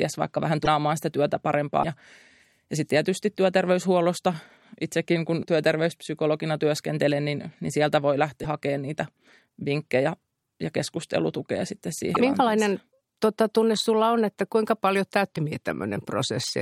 vaikka vähän tuunaamaan sitä työtä parempaan. Ja, ja sitten tietysti työterveyshuollosta itsekin kun työterveyspsykologina työskentelen, niin, niin sieltä voi lähteä hakemaan niitä vinkkejä ja keskustelutukea sitten siihen tilanteeseen. Minkälainen tota, tunne sulla on, että kuinka paljon tämä toimii tämmöinen prosessi?